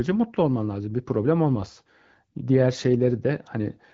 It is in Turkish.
mutlu olman lazım. Bir problem olmaz. Diğer şeyleri de hani